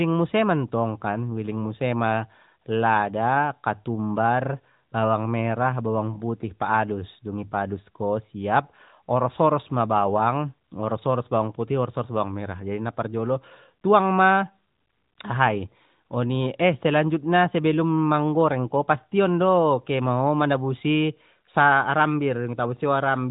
muse mantong kan giling muse ma lada, katumbar, bawang putih, bawang merah pa alus dung i alus ko siap oros oros ma bawang oros oros bawang putih oros oros bawang merah jadi na parjolo tuang ma aha i oni eh selanjutna sebelum manggoreng ko pastion do ke maho mana busi sa arambir dung itabusi ho arambir